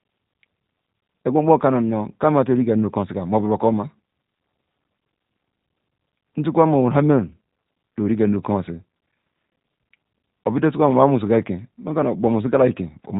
e quan oyo siqua ka motu ga origarri nu osisi ka obro ko oma njikwa ma owerun han merum nu ori garri nu oko osi si oka ma nmosigal ken ma ka nu bo mosigala nu iken